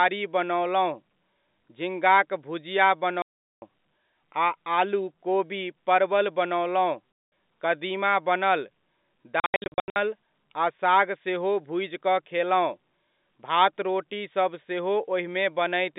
बनओलहुॅं झिङ्गाक भुजिया बनओलहुॅं आ आलू, कोबी, परवल बनओलहुॅं ,कदीमा बनल, दालि बनल आ साग सेहो भुजि कऽ खेलहुॅं, भात रोटी सब सेहो ओहिमे बनैत